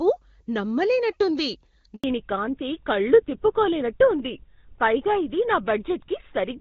నమ్మలేనట్టు ఉంది! దీని కాంతి కళ్ళు తిప్పుకోలేనట్టు ఉంది, పైగా ఇది నా బడ్జెట్కి సరిగ్గా